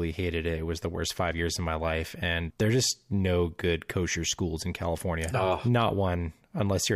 hated it. It was the worst five years of my life, and there's just no good kosher schools in California. Oh. Not one unless you're